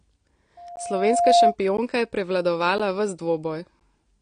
Slovenska šampionka je prevladovala ves dvoboj.